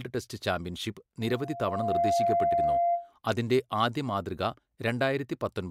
test championship, നിരവധി തവണ നിർദ്ദേശിക്കപ്പെട്ടിരുന്നു, അതിന്റെ ആദ്യ മാതൃക രണ്ടായിരത്തി പത്തൊമ്പതിൽ